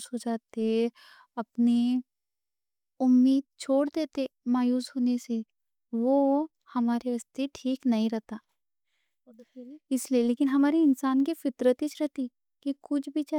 ہو جاتے، اپنی امید چھوڑ دیتے؛ مایوس ہونے سے وہ ہمارے واسطے ٹھیک نہیں رہتا، اس لیے۔ لیکن ہماری انسان کی فطرت ہی ایسی رہتی کہ کچھ بچارہ